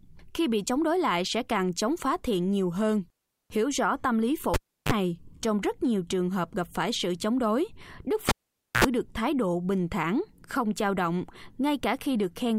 khi bị chống đối lại sẽ càng chống phá thiện nhiều hơn. Hiểu rõ tâm lý phổ này, trong rất nhiều trường hợp gặp phải sự chống đối, Đức Phật giữ được thái độ bình thản, không chao động, ngay cả khi được khen